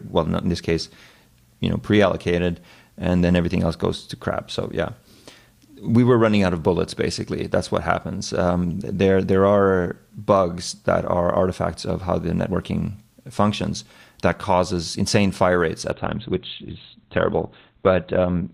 well, not in this case, you know, pre-allocated, and then everything else goes to crap. So yeah, we were running out of bullets. Basically, that's what happens. Um, there there are bugs that are artifacts of how the networking functions that causes insane fire rates at times, which is terrible. But um,